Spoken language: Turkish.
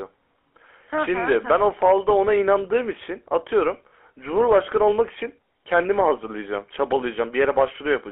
Şimdi ben o falda ona inandığım için atıyorum Cumhurbaşkanı olmak için kendimi hazırlayacağım, çabalayacağım, bir yere başvuru yapacağım,